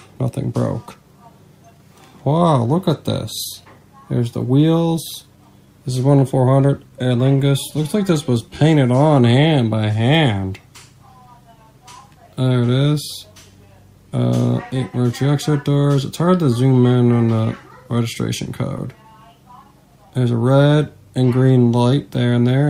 nothing broke. Wow, look at this. There's the wheels. This is 1 of 400 Aer Lingus. Looks like this was painted on hand by hand. There it is. Uh, eight mercury exit doors. It's hard to zoom in on the registration code. There's a red and green light there and there,